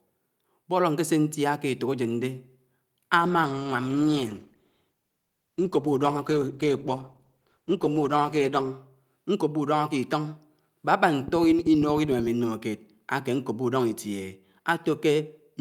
Bọd ákénsé tiá ke étokájén dé amawam ñyién, nkòpò ùdọñọ ké ákpọ nkòmò ùdọñọ ké édọŋ, nkòbò ùdọñọ ké itọñg. Bábá ntọk inwc idém ámi nnòmòkiét áké nkòbò ùtiéhé átò ké